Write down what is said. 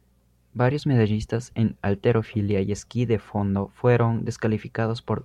Varios medallistas en halterofilia y esquí de fondo fueron descalificados por